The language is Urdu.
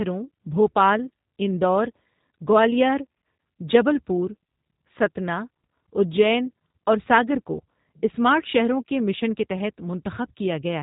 شہروں بھوپال، اندور، گوالیار، جبل پور، ستنا، اجین اور ساگر کو اسمارٹ شہروں کے مشن کے تحت منتخب کیا گیا